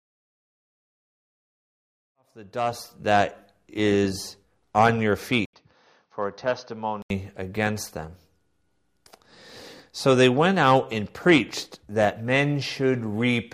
to hear you, when you leave, shake off the dust that is on your feet for a testimony against them. So they went out and preached that men should repent.